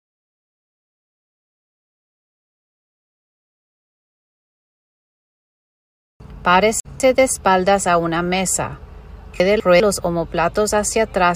Párese de espaldas a una mesa. Ruede los omoplatos hacia atrás